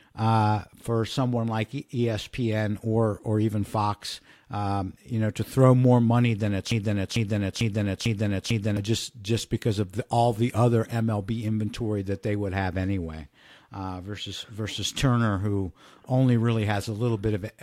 uh, for someone like ESPN or or even Fox, um, you know, to throw more money than it's just just because of the, all the other MLB inventory that they would have anyway, uh, versus versus Turner, who only really has a little bit of